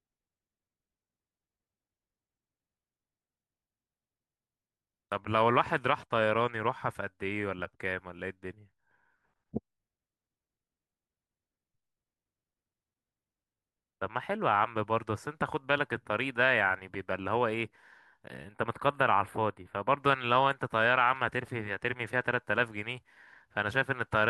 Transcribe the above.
طب لو الواحد راح طيران يروحها في قد ايه ولا بكام ولا ايه الدنيا طب ما حلو يا عم برضه بس انت خد بالك الطريق ده يعني بيبقى اللي هو ايه آه، انت متقدر على الفاضي فبرضه يعني لو انت طيارة عامة هترفي هترمي فيها 3000 جنيه فانا شايف ان الطيران